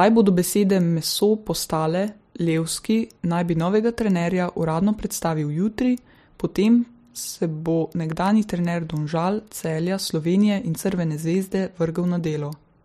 bodo besede meso postale, Levski naj bi novega trenerja uradno predstavil jutri, potem se bo nekdanji trener Domžal, Celja, Slovenije in Crvene zvezde vrgel na delo.